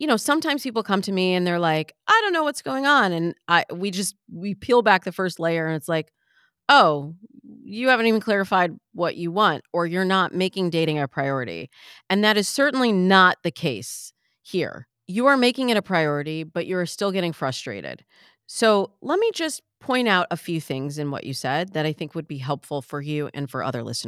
you know, sometimes people come to me and they're like, "I don't know what's going on," and I we just we peel back the first layer, and it's like, "Oh, you haven't even clarified what you want, or you're not making dating a priority," and that is certainly not the case here. You are making it a priority, but you're still getting frustrated. So let me just point out a few things in what you said that I think would be helpful for you and for other listeners